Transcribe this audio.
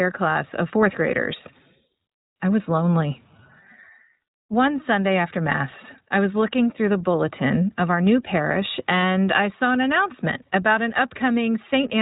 class of fourth graders. I was lonely. One Sunday after Mass, I was looking through the bulletin of our new parish and I saw an announcement about an upcoming St.